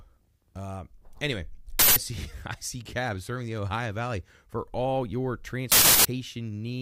Uh, anyway, IC, IC Cab serving the Ohio Valley for all your transportation